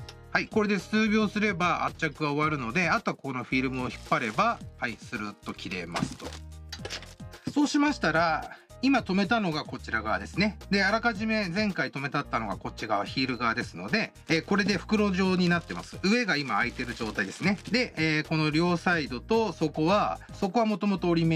はいこれで数秒すれば圧着が終わるのであとはこのフィルムを引っ張ればはいスルッと切れますとそうしましたら今止めたのがこちら側ですね。で、あらかじめ前回止めたったのがこっち側、ヒール側ですので、えー、これで袋状になってます。上が今空いてる状態ですね。で、えー、この両サイドと底は、そこはもともと折り